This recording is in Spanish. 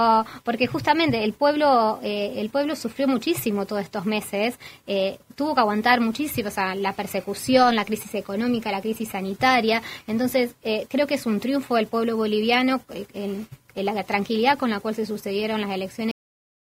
porque justamente el pueblo, el pueblo sufrió muchísimo todos estos meses, tuvo que aguantar muchísimo, o sea, la persecución, la crisis económica la crisis sanitaria. Entonces, eh, creo que es un triunfo del pueblo boliviano eh, eh, la tranquilidad con la cual se sucedieron las elecciones domingo